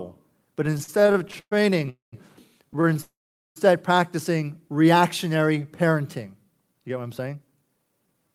But instead of training, we're instead practicing reactionary parenting. You get what I'm saying?